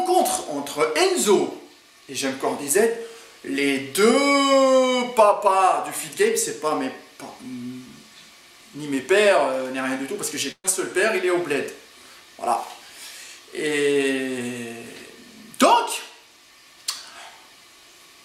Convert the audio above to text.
rencontre entre Enzo et jean Cordizet, les deux papas du feedgame, Game, c'est pas mes... ni mes pères, euh, ni rien du tout, parce que j'ai qu'un seul père, il est au bled. Voilà. Et donc,